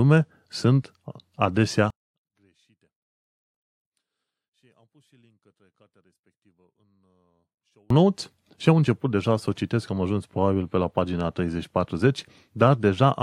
lume sunt adesea greșite. Și am pus și link către cartea respectivă în uh, show notes și am început deja să o citesc, am ajuns probabil pe la pagina 30-40, dar deja am